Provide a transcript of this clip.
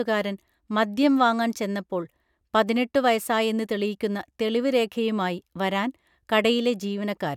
വയസുകാരൻ മദ്യം വാങ്ങാൻ ചെന്നപ്പോൾ പതിനെട്ടു വയസായെന്ന് തെളിയിക്കുന്ന തെളിവുരേഖയുമായി വരാൻ കടയിലെ ജീവനക്കാരൻ